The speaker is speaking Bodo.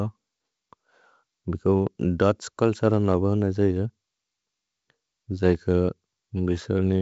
भिको दुत्छ् कल्सर नब नज इज। जैक मिसल्नि,